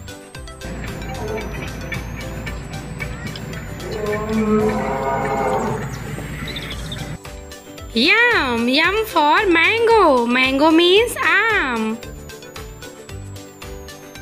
Yum, yum for mango. Mango means arm.